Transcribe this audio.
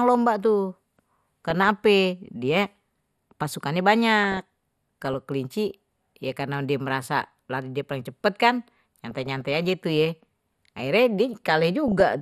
lomba tuh karena hp ya pasukannya banyak kalau kelinci ya karena dia merasa nanti paling cepat kan kata nyantai aje itu ye akhirnya juga